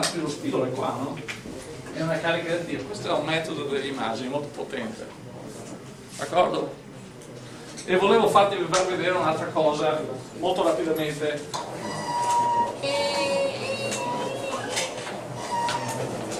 lo spigolo è qua, no? È una carica negativa, questo è un metodo delle immagini molto potente. D'accordo? e volevo farvi vedere un'altra cosa molto rapidamente e